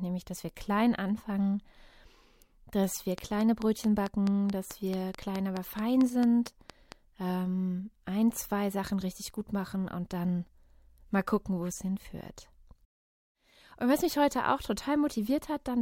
nämlich, dass wir klein anfangen, dass wir kleine Brötchen backen, dass wir klein, aber fein sind, ähm, ein, zwei Sachen richtig gut machen und dann mal gucken, wo es hinführt. Und was mich heute auch total motiviert hat, dann